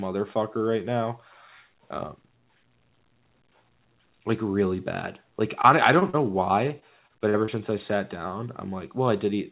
motherfucker right now. Um, like, really bad. Like, I, I don't know why, but ever since I sat down, I'm like, well, I did eat